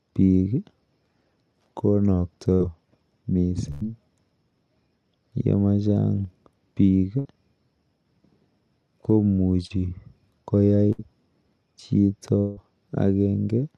biik konoktoi mising yemachang biik komuchi koyai chito akenge